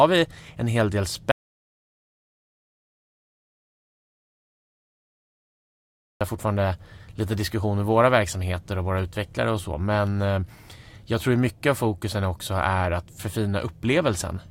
vi en hel del spännande har fortfarande lite diskussioner med våra verksamheter och våra utvecklare och så men eh, jag tror mycket av fokusen också är att förfina upplevelsen